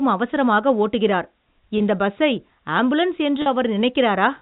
அவசரமாக ஓட்டுகிறார். இந்த பஸ்ஸை ஆம்புலன்ஸ் என்று அவர் நினைக்கிறாரா?